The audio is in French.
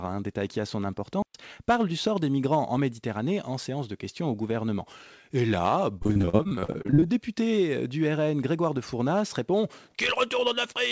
hein, un détail qui a son importance, parle du sort des migrants en Méditerranée en séance de questions au gouvernement. Et là, bonhomme, le député du RN Grégoire de Fournas répond Qu'il retourne en